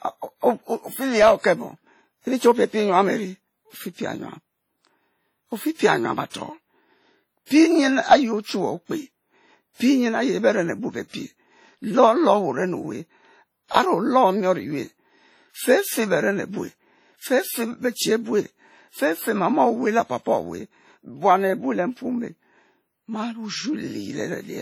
ofi lia oke bom, eri che ofie pu nyuam en? Ofi pia nyuam, ofi pia nyuam at-au, pie nyen ayi ochuwue okpa, pie nyen ayi beren abue be pie, lo-lo wuren o’we a’re olo mion eyue, fefe beren abue, fefe be chi abue, fe fe mama o’we le pa’pa o’we buan abue le mpuo-ome, nma li washu le le liyel a’re lie,